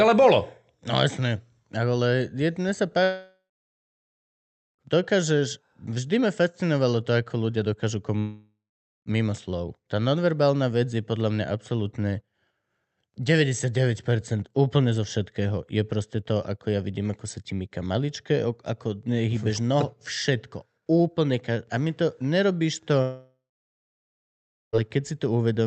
le... ale bolo. No jasné. Ale jedne sa páči dokážeš... Vždy ma fascinovalo to, ako ľudia dokážu komunikovať mimo slov. Tá nonverbálna vec je podľa mňa absolútne 99% úplne zo všetkého. Je proste to, ako ja vidím, ako sa ti myká maličke, ako nehybeš, no všetko. Úplne. Ka- a my to, nerobíš to keď si to uvedomíš